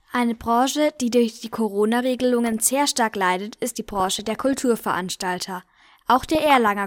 Eine Branche, die durch die Corona-Regelungen sehr stark leidet, ist die Branche der Kulturveranstalter. Auch der Erlanger